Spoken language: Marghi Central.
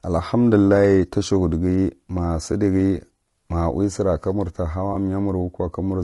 allahamdullah tushekud ghi ma sidi ghi ma auwi cira ka mur ta hau a ko thy murgha ko ka mur